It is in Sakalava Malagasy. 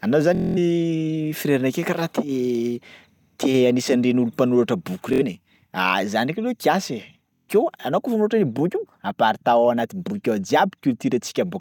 anao zany freranakay karaha te te anisany reny olo mpanoratra boky reny. Ah, zany ndraiky aloha kiasy e bakeo anao kaofa manoratra io boky io aparitao ao anaty boky ao jiaby culturantsika bôka